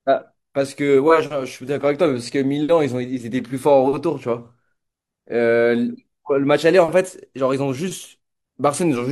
Ah, Parce que, ouais, je, je suis d'accord avec toi, parce que Milan, ils ont, ils étaient plus forts au retour, tu vois. Euh, le match aller, en fait, genre, ils ont juste. Barcelone, ils ont